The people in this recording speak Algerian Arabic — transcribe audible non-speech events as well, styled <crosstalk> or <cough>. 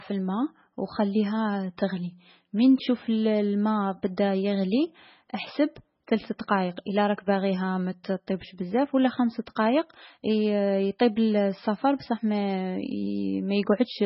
في الما و خليها تغلي. من تشوف الـ الما بدا يغلي، احسب تلت دقايق إلا راك باغيها ما طيبش بزاف، و لا خمس دقايق يـ يطيب الصفار بصح ما يـ <hesitation> ما يقعدش